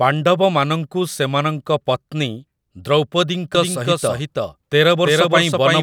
ପାଣ୍ଡବମାନଙ୍କୁ ସେମାନଙ୍କ ପତ୍ନୀ ଦ୍ରୌପଦୀଙ୍କ ସହିତ ତେର ବର୍ଷ ପାଇଁ